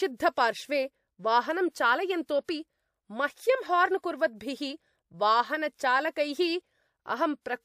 निषिद्धपार्श्वे वाहनं चालयन्तोपि मह्यं हार्न् कुर्वद्भिः वाहनचालकैः अहं